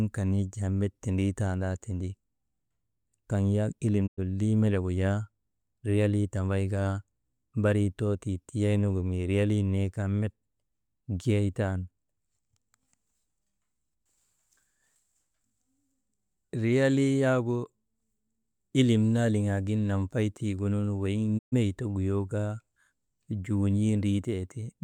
kan yak jaa met tindritandaa tindi, kaŋ yak ilim lolii melegu jaa riyalii tambay kaa barii too ti tiyaynugu mii riyalii neekaa met giyay tan. Riyalii yakgu ilim naa liŋaagin nanfaytiigununu, weyiŋ nimey ta guyoo kaa juun̰ii ndriiteeti,